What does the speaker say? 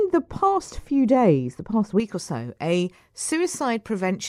the past few days, the past week or so, a suicide prevention